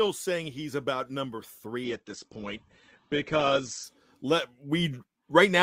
saying he's about number three at this point because let we right now